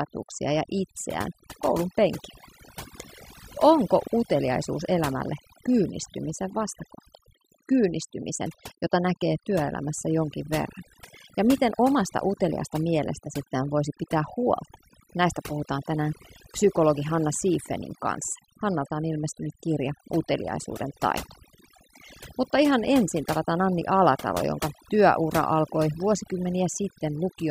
ajatuksia ja itseään koulun penkille? Onko uteliaisuus elämälle kyynistymisen vastakohta? Kyynistymisen, jota näkee työelämässä jonkin verran. Ja miten omasta uteliasta mielestä sitten voisi pitää huolta? Näistä puhutaan tänään psykologi Hanna Siifenin kanssa. Hannalta on ilmestynyt kirja Uteliaisuuden taito. Mutta ihan ensin tavataan Anni Alatalo, jonka työura alkoi vuosikymmeniä sitten lukion